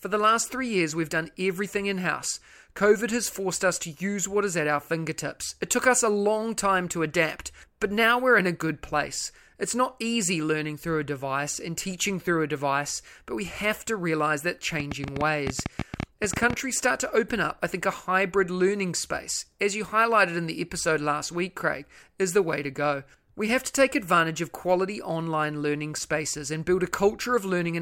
For the last three years, we've done everything in house. COVID has forced us to use what is at our fingertips. It took us a long time to adapt, but now we're in a good place. It's not easy learning through a device and teaching through a device, but we have to realize that changing ways. As countries start to open up, I think a hybrid learning space, as you highlighted in the episode last week, Craig, is the way to go. We have to take advantage of quality online learning spaces and build a culture of learning in